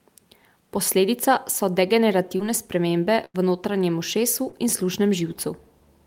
Posledica so degenerativne spremembe v notranjem ušesu in slušnem živcu.